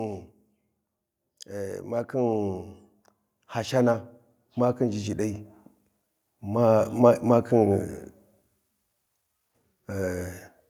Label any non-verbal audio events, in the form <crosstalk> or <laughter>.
eh makhin hashana makhin zhizhidai <hesitation> makhin <hesitation>